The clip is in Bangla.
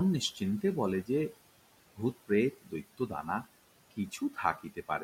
নিশ্চিন্তে বলে যে ভূত প্রেত দৈত্য দানা কিছু থাকিতে পারে